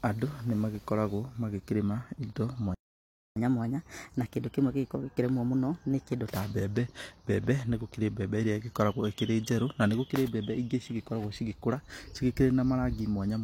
Andũ nĩmagĩkoragwo magĩkĩrĩma indo mwanya mwanya, na kĩndũ kĩmwe gĩgĩkoragwo gĩgĩkĩrĩmwo mũno mũno nĩ kĩndũ ta mbembe. Mbembe, ni gũkĩrĩ mbembe ĩrĩa ĩgĩkoragwo ĩkĩrĩ njerũ, na nĩ gũkĩrĩ mbembe ingĩ cigĩkoragwo cigĩkũra cigĩkĩrĩ na marangi mwanya